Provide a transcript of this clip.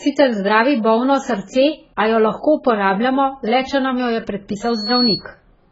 sicer zdravi bolno srce, a jo lahko uporabljamo le, če nam jo je predpisal zdravnik.